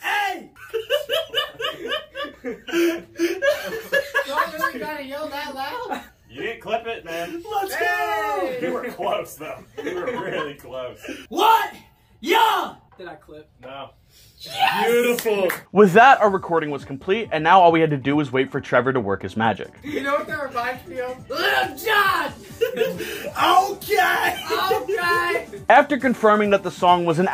hey. Do I really gotta yell that loud? You didn't clip it, man. Let's hey! go. You were close, though. You were really close. What? Beautiful. With that, our recording was complete, and now all we had to do was wait for Trevor to work his magic. You know what that reminds me of? Lil Jon! okay! Okay! After confirming that the song was an